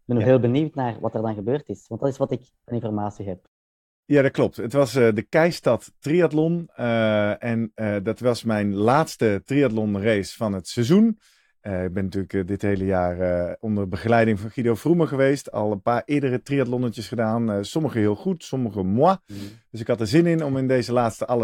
ben nog heel benieuwd naar wat er dan gebeurd is, want dat is wat ik aan informatie heb. Ja, dat klopt. Het was eh, de Keistad Triathlon. Uh, en dat was mijn laatste race van het seizoen. Eh, ik ben natuurlijk eh, dit hele jaar eh, onder begeleiding van Guido Vroemen geweest. Al een paar eerdere triathlonnetjes gedaan. sommige heel goed, sommige moi. Mhm. Dus ik had er zin in om in deze laatste alles